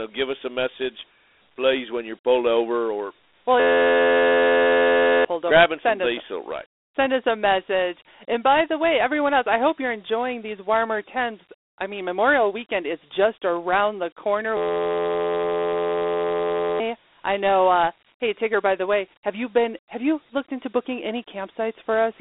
know, give us a message Blaze when you're pulled over or well, pulled over, grabbing some us, diesel, right? Send us a message. And by the way, everyone else, I hope you're enjoying these warmer temps. I mean, Memorial Weekend is just around the corner, away. I know. Uh, hey, Tigger. By the way, have you been? Have you looked into booking any campsites for us